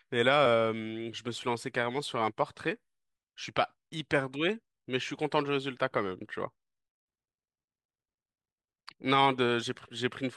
Et là euh, je me suis lancé carrément sur un portrait, je suis pas hyper doué mais je suis content du résultat quand même, tu vois. Non, de, j'ai, pr- j'ai pris une